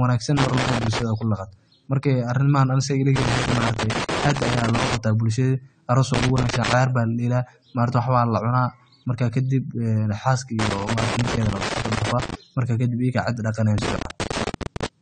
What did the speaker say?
wanagsan mar walba aad bulshada kuladaqato, marka arimahan aniga sey ilayihin aad ayaa loga qabta bulshada aros walagu wadaga, waladela waxba lacuna marka kadib xaaska iyo ninkeda aa lasiku sodafa ,marka kadib ikaa cida daqanayin si fican.